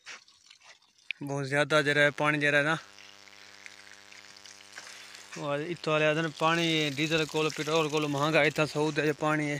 बहुत ज़्यादा जरा पानी जरा ना और इतों वाले आदमी पानी डीजल को पेट्रोल को महंगा इतना सऊद दिया पानी है